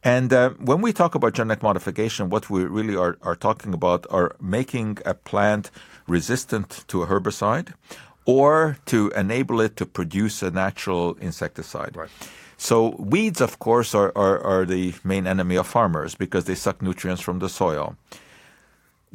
And uh, when we talk about genetic modification, what we really are, are talking about are making a plant resistant to a herbicide or to enable it to produce a natural insecticide. Right. So weeds, of course, are, are, are the main enemy of farmers because they suck nutrients from the soil.